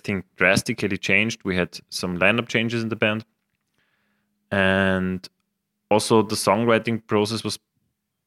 everything drastically changed. We had some lineup changes in the band, and also the songwriting process was